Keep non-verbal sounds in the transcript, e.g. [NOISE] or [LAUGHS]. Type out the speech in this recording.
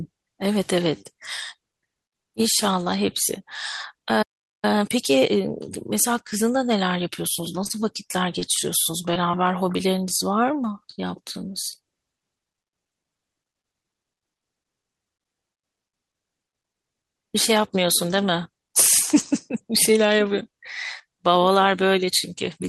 Evet evet. İnşallah hepsi. Ee, peki e, mesela kızında neler yapıyorsunuz? Nasıl vakitler geçiriyorsunuz? Beraber hobileriniz var mı yaptığınız? Bir şey yapmıyorsun değil mi? [LAUGHS] Bir şeyler yapıyor. Babalar böyle çünkü